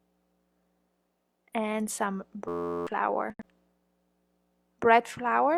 and some bread flour. Bread flour